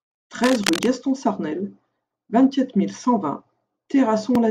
treize rue Gaston Sarnel, vingt-quatre mille cent vingt Terrasson-Lavilledieu